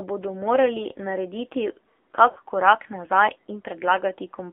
bodo morali narediti kak korak nazaj in predlagati